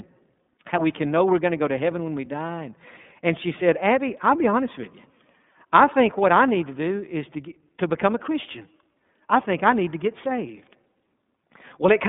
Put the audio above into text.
how we can know we're going to go to heaven when we die. And, and she said, Abby, I'll be honest with you. I think what I need to do is to, get, to become a Christian. I think I need to get saved. Well, it